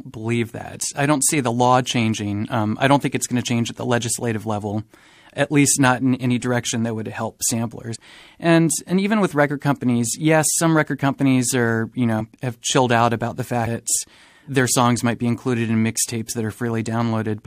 believe that. I don't see the law changing. Um, I don't think it's going to change at the legislative level at least not in any direction that would help samplers. And and even with record companies, yes, some record companies are you know have chilled out about the fact that their songs might be included in mixtapes that are freely downloaded,